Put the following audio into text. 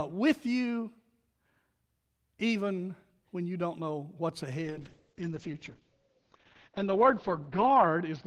with you, even when you don't know what's ahead in the future. And the word for guard is the